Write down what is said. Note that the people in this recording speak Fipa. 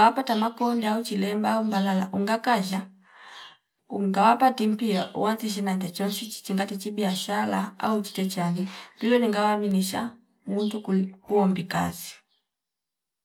ngawaka tama konda uchilemba umbalala unga kazsha ungawapa timpiyo uwachi shina tatochichi ngatichi biashara au chite chani vilo lingawa minisha muntu kul kuombi kazi